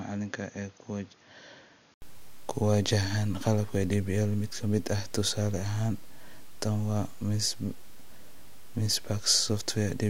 macalinka ee ku wajahan qalabka DPL. Mid ka mid ah tusaale ahaan tan waa Minspark's software